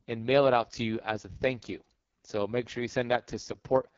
and mail it out to you as a thank you. So make sure you send that to support